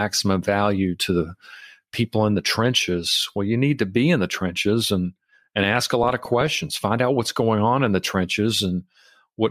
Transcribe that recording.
maximum value to the people in the trenches, well, you need to be in the trenches and and ask a lot of questions. Find out what's going on in the trenches and what